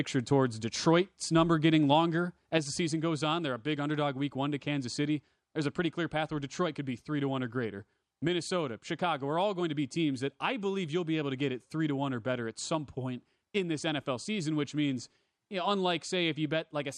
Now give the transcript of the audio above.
picture towards Detroit's number getting longer as the season goes on. They're a big underdog week one to Kansas City. There's a pretty clear path where Detroit could be three to one or greater. Minnesota, Chicago are all going to be teams that I believe you'll be able to get at three to one or better at some point in this NFL season, which means, you know, unlike say if you bet like a